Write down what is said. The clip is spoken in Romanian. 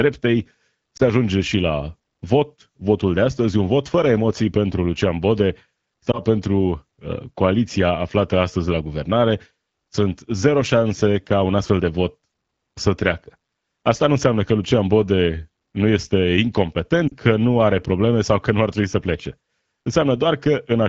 Dreptei se ajunge și la vot, votul de astăzi, un vot fără emoții pentru Lucian Bode sau pentru uh, coaliția aflată astăzi la guvernare, sunt zero șanse ca un astfel de vot să treacă. Asta nu înseamnă că Lucian Bode nu este incompetent, că nu are probleme sau că nu ar trebui să plece. Înseamnă doar că în